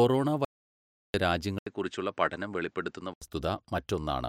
Corona രാജ്യങ്ങളെ കുറിച്ചുള്ള പഠനം വെളിപ്പെടുത്തുന്ന വസ്തുത മറ്റൊന്നാണ്.